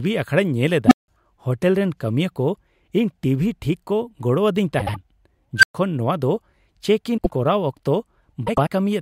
TV ᱟᱠᱷᱲᱟᱧ ᱧᱮᱞ ᱮᱫᱟ ᱾ᱦᱳᱴᱮᱞ ᱨᱮᱱ ᱠᱟᱹᱢᱤᱭᱟᱹ ᱠᱚ ᱤᱧ ᱴᱤᱵᱷᱤ ᱴᱷᱤᱠ ᱠᱚ ᱜᱚᱲᱚᱣᱟᱫᱤᱧ ᱛᱟᱦᱮᱸ ᱡᱚᱠᱷᱚᱱ ᱱᱚᱶᱟ ᱫᱚ ᱪᱮᱠ ᱤᱱ ᱠᱚᱨᱟᱣ ᱚᱠᱛᱚ ᱵᱟᱭ ᱠᱟᱹᱢᱤᱭᱮᱫ